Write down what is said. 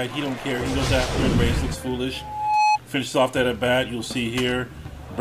He don't care. He goes after it. Reyes looks foolish. Finishes off that at bat. You'll see here.